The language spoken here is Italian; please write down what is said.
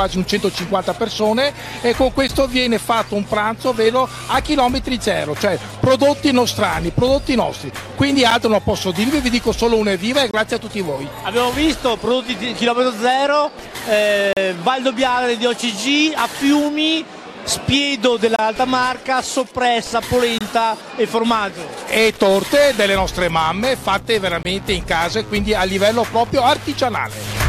quasi un 150 persone e con questo viene fatto un pranzo vero a chilometri zero, cioè prodotti nostrani, prodotti nostri, quindi altro non posso dirvi, vi dico solo un evviva e grazie a tutti voi. Abbiamo visto prodotti chilometro zero eh, Valdobbiare di OCG, a Fiumi, Spiedo dell'Alta Marca, soppressa, polenta e formaggio. E torte delle nostre mamme fatte veramente in casa e quindi a livello proprio artigianale.